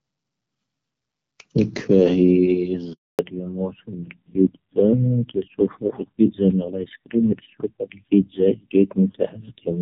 ⴻⴽⴼⴰⵀⵉⵣⵣⴻⵀ ⵢⴰⵎoⵙⴰⵏ ⵔⴷⵀvⵉⴷⵣⴻⵀ. ⵜⵙⴻⴼⵓⴼⵓ ⵀⵍvⵉⴷⵣⴻⵀ ⵎⴻⵀⵍⴰⵉⵙⵇⵔⵉⵎ. ⵜⵙⴻⴼⵓⴼⵓ ⵀⵍvⵉⴷⵣⴻⵀ ⴷⵀvⵉⴷⵣⴻⵀ. ⴷⵀvⵉⴷⵎ ⵜⴰⵀⴰⴷ